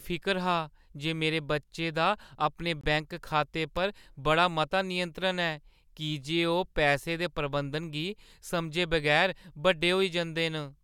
फिकर हा जे मेरे बच्चे दा अपने बैंक खाते पर बड़ा मता नियंत्रण ऐ की जे ओह् पैसे दे प्रबंधन गी समझे बगैर बड्डे होई जंदे न।